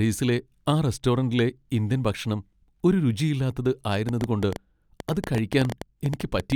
പാരീസിലെ ആ റെസ്റ്റോറന്റിലെ ഇന്ത്യൻ ഭക്ഷണം ഒരു രുചിയില്ലാത്തത് ആയിരുന്നതുകൊണ്ട് അത് കഴിക്കാൻ എനിക്ക് പറ്റിയില്ല.